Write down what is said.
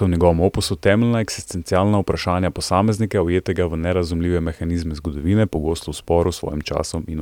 so v njegovem opusu temeljna eksistencialna vprašanja posameznika, ujetega v nerazumljive mehanizme zgodovine, pogosto v sporu s svojim časom in